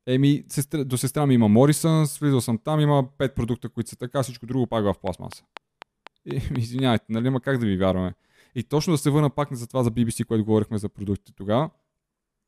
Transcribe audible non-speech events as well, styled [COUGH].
Еми, сестра, до сестра ми има Morrisons, влизал съм там, има пет продукта, които са така, всичко друго пак в пластмаса. И, [LAUGHS] извинявайте, нали, ма как да ви вярваме? И точно да се върна пак за това за BBC, което говорихме за продуктите тогава.